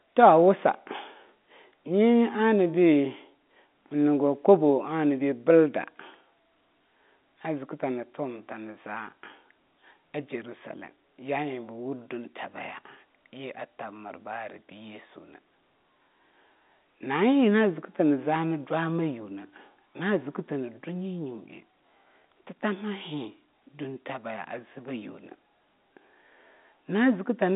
Tawo sa yi anabe ma nigo kobo ani be bilda na zikuta na za Jerusalem yaibu wur dutabaya yi a tab-mir ba aribu yessuna na ina zikita niza ni dwamayina zikita ni dwu nyi yueana na ziki ta nidwa tatamhahi dutabe a zibbe yuna, na zikita ni